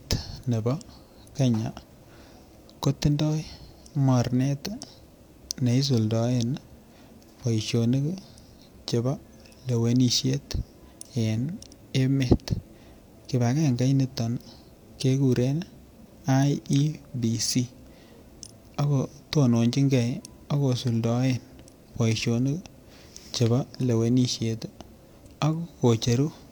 nebo Kenya kotindoi mornet ne isuldoen boisionik chebo lewenisiet en emet kibagenge initon keguren IEBC ako tononjin ge ak kosuldaen boisionik chebo lewenisiet ak kocheru